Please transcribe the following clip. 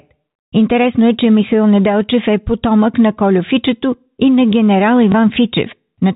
Интересно е, че Михаил Неделчев е потомък на Колю Фичето и на генерал Иван Фичев,